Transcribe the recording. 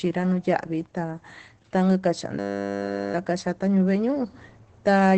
ñuu yavii ta'a tanka kaxhata tanka ñuñuu, kue ñuu tayuu